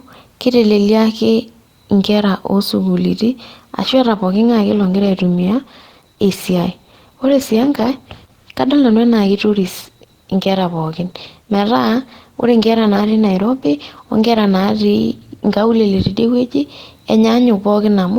keiteleliaki inkera oo sukuuliti ashu ata pooking'ae logira ake aitumia esiai. Ore sii enkai, kadol nanu naake itoris inkera pookin metaa kore inkera naati Nairobi oong'era naati inkaulele tidiewueji enyaanyuk pookin amu